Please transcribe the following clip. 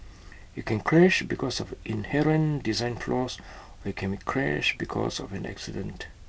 IT can crash because of inherent design flaws or can IT crash because of an accident